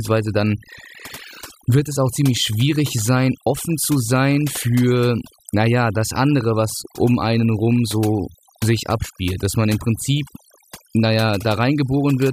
dann wird es auch ziemlich schwierig sein, offen zu sein für, naja, das andere, was um einen rum so sich abspielt. Dass man im Prinzip, naja, da reingeboren wird,